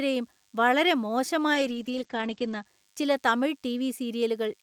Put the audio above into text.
വളരെ മോശമായ രീതിയിൽ കാണിക്കുന്ന ചില തമിഴ് ടിവി സീരിയലുകൾ